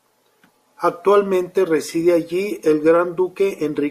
Actualmente reside allí el gran duque Enrique